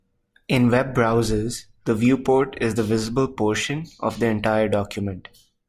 In web browsers, the viewport is the visible portion of the entire document.